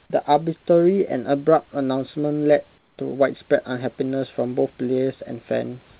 the arbitrary and abrupt announcement led to widespread unhappiness from both players and fans